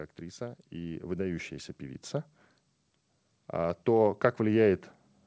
актриса и выдающаяся певица. А то, как влияет